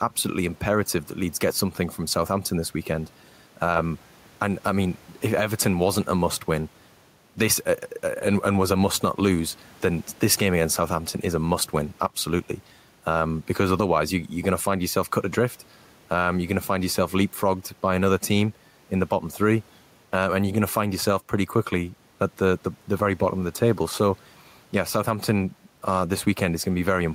absolutely imperative that Leeds get something from Southampton this weekend. Um, and I mean, if Everton wasn't a must win, this uh, uh and and was a must not lose, then this game against Southampton is a must win, absolutely. Um, because otherwise, you you're going to find yourself cut adrift. Um, you're going to find yourself leapfrogged by another team in the bottom three, uh, and you're going to find yourself pretty quickly at the, the, the very bottom of the table. So, yeah, Southampton uh, this weekend is going to be very